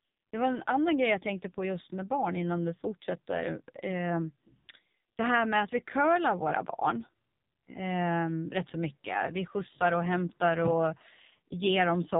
Det var en annan grej jag tänkte på just med barn innan du fortsätter. Ehm, det här med att vi curlar våra barn ehm, rätt så mycket. Vi skjutsar och hämtar och ger dem